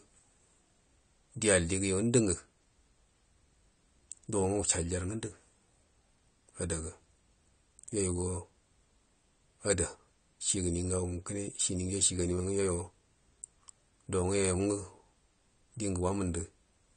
di yo ngundu nga do nga wu shalya ra ngundu adaga yoyugo ada shigəni ngau ugu kune. Shini nga yashigani maaga yoyo nga yoyo mungu dingu wanundu